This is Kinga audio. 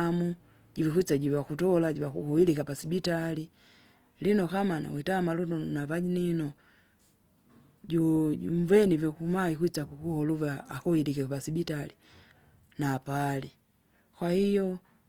jivikwitsa jivakutola jivakuvuilika pasibitari, lino kamana witama lununu navanyinino. Ju- junvweni vikuma ikwitsa kukuluva akwelike vasibitari, napali, kwahiyo,